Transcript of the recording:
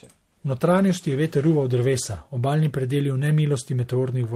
V notranjosti je veter ruval drevesa, obalni predeli v nemilosti meteornih